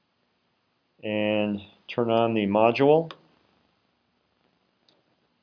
And turn on the module